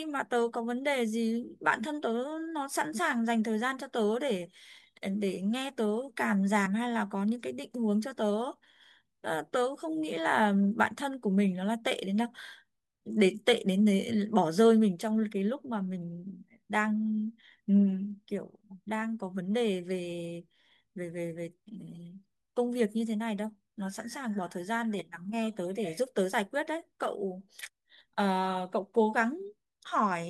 mà tớ có vấn đề gì bạn thân tớ nó sẵn sàng dành thời gian cho tớ để để nghe tớ cảm giảm hay là có những cái định hướng cho tớ Ờ, tớ không nghĩ là bạn thân của mình nó là tệ đến đâu đến tệ đến đấy bỏ rơi mình trong cái lúc mà mình đang ừm, kiểu đang có vấn đề về về về về ừm, công việc như thế này đâu nó sẵn sàng bỏ thời gian để lắng nghe tớ để giúp tớ giải quyết đấy cậu ờ, cậu cố gắng hỏi